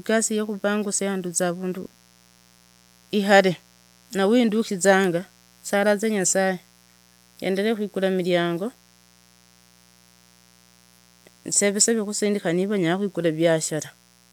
igasi yokuhangusa yanduriza havundu ihare na windukizanga saraza nyasaye yendele kwiyura miriango seve seve zisendi kari niva nyakwigura iviasara.